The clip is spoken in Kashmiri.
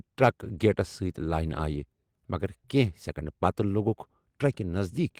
ٹرک گیٹس سۭتۍ لاینہٕ آیہِ، مگر کینٛہہ سیکنڈٕ پتہٕ لوگُکھ ٹرکہِ نزدیٖک